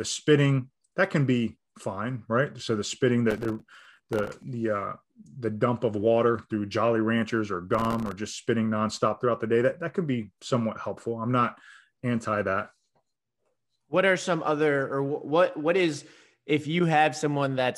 spitting, that can be fine, right? So the spitting, the the the the, uh, the dump of water through Jolly Ranchers or gum or just spitting nonstop throughout the day, that that could be somewhat helpful. I'm not anti that, what are some other, or what what is if you have someone that's